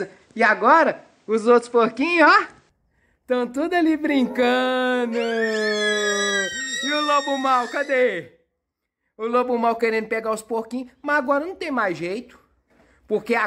E agora, os outros porquinhos, ó. Tão tudo ali brincando. E o lobo mal, cadê? O lobo mal querendo pegar os porquinhos, mas agora não tem mais jeito. Porque a